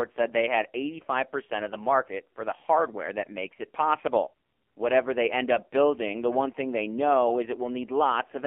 said they had 85% of the market for the hardware that makes it possible. Whatever they end up building, the one thing they know is it will need lots of